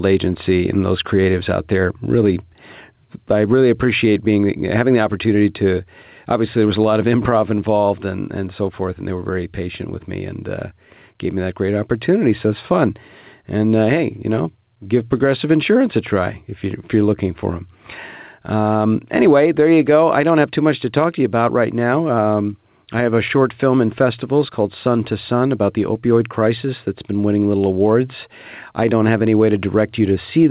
Agency and those creatives out there. Really I really appreciate being having the opportunity to. Obviously, there was a lot of improv involved and and so forth, and they were very patient with me and uh, gave me that great opportunity. So it's fun. And uh, hey, you know, give Progressive Insurance a try if you if you're looking for them. Um, anyway, there you go. I don't have too much to talk to you about right now. Um, I have a short film in festivals called Sun to Sun about the opioid crisis that's been winning little awards. I don't have any way to direct you to see